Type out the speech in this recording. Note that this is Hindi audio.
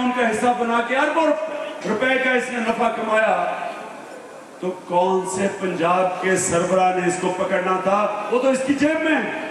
का हिस्सा बना के अरबों रुपए का इसने नफा कमाया तो कौन से पंजाब के सरबरा ने इसको पकड़ना था वो तो इसकी जेब में है